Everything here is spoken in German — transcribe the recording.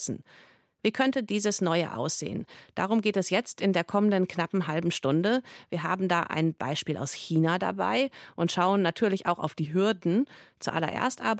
Wie könnte dieses Neue aussehen? Darum geht es jetzt in der kommenden knappen halben Stunde. Wir haben da ein Beispiel aus China dabei und schauen natürlich auch auf die Hürden. Zuallererst